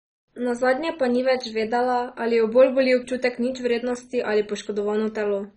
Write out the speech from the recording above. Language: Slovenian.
Nazadnje pa ni več vedela, ali jo bolj boli občutek ničvrednosti ali poškodovano telo.